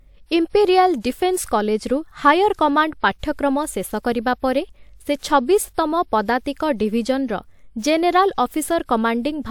imperial defence କଲେଜରୁ 'higher command' ପାଠ୍ୟକ୍ରମ ଶେଷ କରିବା ପରେ, ସେ ଛବିଶତମ ପଦାତିକ ଡିଭିଜନର ଜେନେରାଲ୍ ଅଫିସର୍ କମାଣ୍ଡିଂ